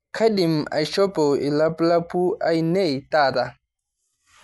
kaidim aishopo ilapulapu ainei taata